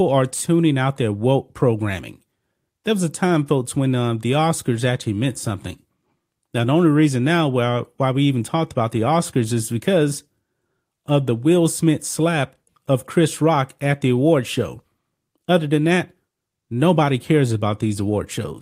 are tuning out their woke programming. There was a time, folks, when um, the Oscars actually meant something. Now, the only reason now why, why we even talked about the Oscars is because of the Will Smith slap of Chris Rock at the award show. Other than that, nobody cares about these award shows.